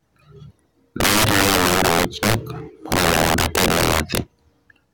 daher nyiewo maembe mochiek moromo mondo ater ne nyathi